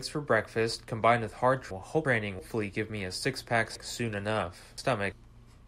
for breakfast combined with hard training will hopefully give me a six-pack stomach soon enough.